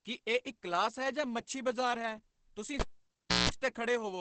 ਕੀ ਇਹ ਇੱਕ ਕਲਾਸ ਹੈ ਜਾਂ ਮੱਛੀ ਬਜ਼ਾਰ ਹੈ? ਤੁਸੀਂ 'ਤੇ ਖੜ੍ਹੇ ਹੋਵੋ!